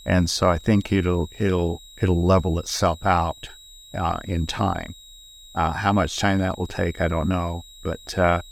and so I think it'll it'll it'll level itself out uh, in time. Uh, how much time that will take, I don't know, but uh,